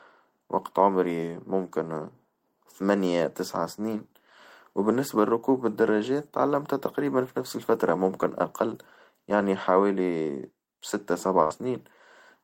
وقت عمري ممكن ثمانية تسع سنين، وبالنسبة لركوب الدراجات تعلمتها تقريبًا في نفس الفترة ممكن اقل يعني حوالي ستة سبع سنين